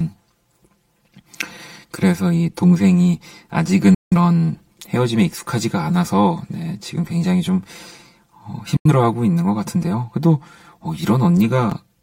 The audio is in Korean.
음. 그래서 이 동생이 아직은 그런 헤어짐에 익숙하지가 않아서 네, 지금 굉장히 좀 어, 힘들어하고 있는 것 같은데요. 그래도 어, 이런 언니가